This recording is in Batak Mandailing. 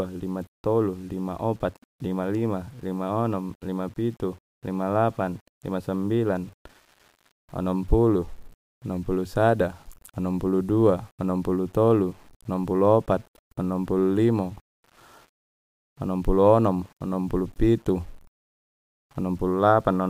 limapulu tolu limapulu opat limapulu limo limapulu onom limapulu pitu limapulu lapan limapulu sambilan onompulu onompulu sada onompulu dua onompulu tolu onompulu opat onompulu limo onompulu onom onompulu pitu onompulu lapan